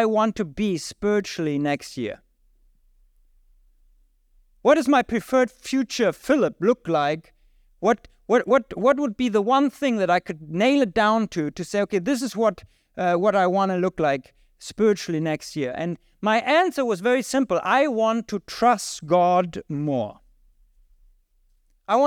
want to be spiritually next year? What does my preferred future Philip look like? What, what, what, what would be the one thing that I could nail it down to to say, okay, this is what, uh, what I want to look like? spiritually next year? And my answer was very simple I want to trust God more. I want